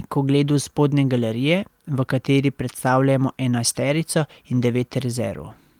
k ogledu spodnje galerije, v kateri predstavljamo enajsterico in devet rezerv.